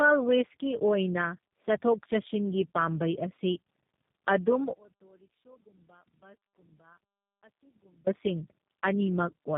ꯋꯦꯁꯀꯤ ꯑꯣꯏꯅ ꯆꯠꯊꯣꯛ ꯆꯠꯁꯤꯟꯒꯤ ꯄꯥꯝꯕꯩ ꯑꯁꯤ ꯑꯗꯨꯝ ꯑꯣꯇꯣ ꯔꯤꯛꯁꯣꯒꯨꯝꯕ ꯕꯁꯀꯨꯝꯕ ꯑꯁꯤꯒꯨꯝꯁꯤꯡ ꯑꯅꯤꯃꯛ ꯑꯣꯏ꯫